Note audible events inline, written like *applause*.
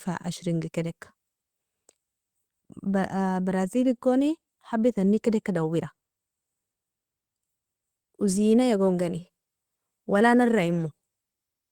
fa ashringa kedika, *hesitation* barazelikoni habitani kedika dawra ozinia gongeni wala naraimo